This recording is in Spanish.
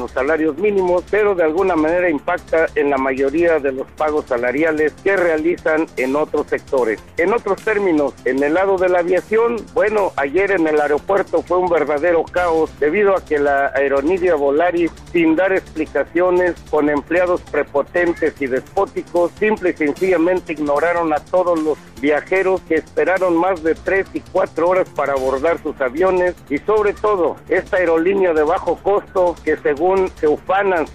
los salarios mínimos, pero de alguna manera impacta en la mayoría de los pagos salariales que realizan en otros sectores. En otros términos, en el lado de la aviación, bueno, ayer en el aeropuerto fue un verdadero caos debido a que la Aeronidia Volaris, sin dar explicaciones, con empleados prepotentes y despóticos, simple y sencillamente ignoraron a todos los viajeros que esperaron más de 3 y 4 horas para abordar sus aviones y sobre todo esta aerolínea de bajo costo que según se ufanan